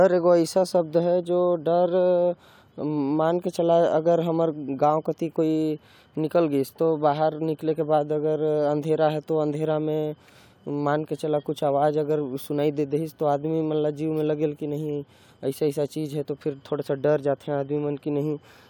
एगो एसन शब्द है जो डर मान के चला डर हमर गाँव कती। कोई निकल गइस बाहर निकले के बाद कोई ऐसा आवाज सुनाई दे। जाएल आदमी मन ला जिव में लगेल की ऐसा ऐसा चीज है। थोड़ा सा डर जाथे आदमी मन के जानवर